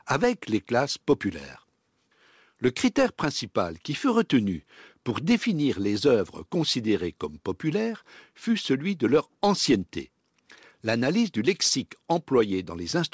avec les classes populaires. Le critère principal qui fut retenu pour définir les œuvres considérées comme populaires fut celui de leur ancienneté l'analyse du lexique employé dans les